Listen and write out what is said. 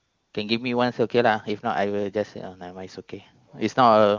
can give me also okay lah if not I will just ya never mind it's okay